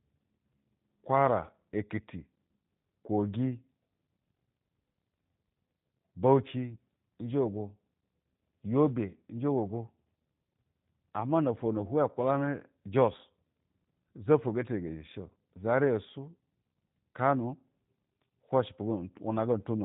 kwara, ekiti, kogi, bauchi nzhogo. Yobe nzhogogo. Ama no ofwo na hwɛ nkumlamɛ, jos zafwo ngee te zhageji shi o. Zaria suu, kano. Hwɛ shɛ pwu ga, u una ga